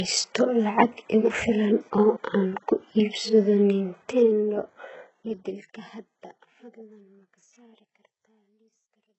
haysto lacag igu filan oo aan ku iibsado nintendo beddelka hadda, fadlan ma ka saari kartaa liiska